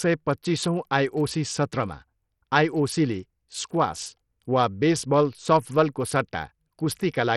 सय पच्चिसौँ आइओसी सत्रमा, आइओसीले स्क्वास वा बेसबल, सफ्टबलको सट्टा कुस्तीका